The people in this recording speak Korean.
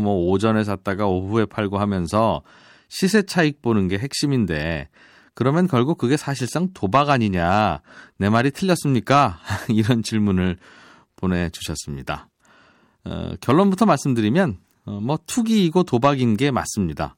뭐 오전에 샀다가 오후에 팔고 하면서 시세 차익 보는 게 핵심인데 그러면 결국 그게 사실상 도박 아니냐 내 말이 틀렸습니까 이런 질문을 보내주셨습니다 어, 결론부터 말씀드리면 어, 뭐 투기이고 도박인 게 맞습니다